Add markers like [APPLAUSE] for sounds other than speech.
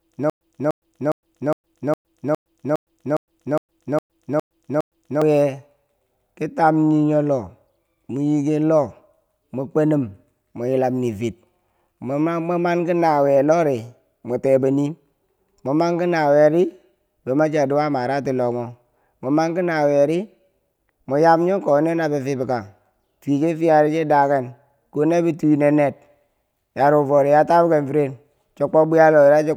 nawiye kitam nii nyo lo mwe yiken nyolo mwe kwenin mwe yilam nifir [HESITATION] mwe manki nawiye lori mwekebwoni mwe manki nawiyeri bo ma chia duwa mara ti lomo mwe man ki nawiyeri mo yam nyokoni nabi fifka fiyeu chefiyari chedaken konabi twi yii nenner yaru fori ya tabken firen cho kwob bwiyalewo ri yachi